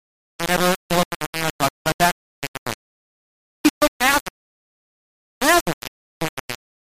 Whenever Philip and Nathaniel are talking about that, Nathaniel's like, He's from Nazareth. Nazareth, exclaimed Nathaniel.